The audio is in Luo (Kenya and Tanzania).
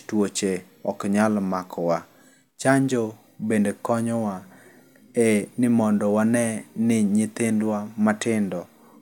tuoche ok nyal makowa. Chanjo bende konyowa e nimondo wane ni nyithindwa matindo